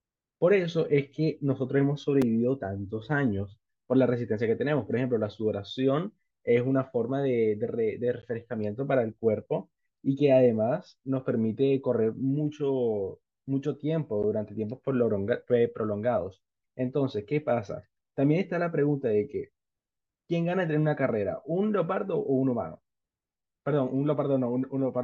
Por eso es que nosotros hemos sobrevivido tantos años por la resistencia que tenemos. Por ejemplo, la sudoración es una forma de, de re- de refrescamiento para el cuerpo y que además nos permite correr mucho, mucho tiempo durante tiempos prolonga- eh, prolongados. Entonces, ¿qué pasa? También está la pregunta de que, ¿quién gana en una carrera? ¿Un leopardo o un humano? Perdón, un leopardo no, un, un leopardo